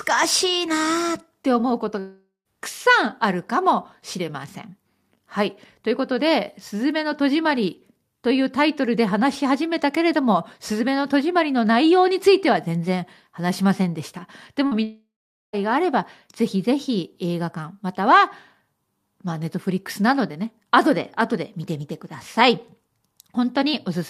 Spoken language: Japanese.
かしいなーって思うことくさんあるかもしれません。はい。ということで、すずめの戸締まりというタイトルで話し始めたけれども、すずめの戸締まりの内容については全然話しませんでした。でも皆会があれば、ぜひぜひ映画館、または、まあ、ネットフリックスなどでね、後で、後で見てみてください。本当におすす